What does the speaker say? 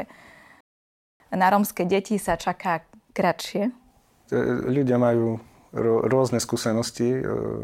na rómske deti sa čaká kratšie. Ľudia majú rôzne skúsenosti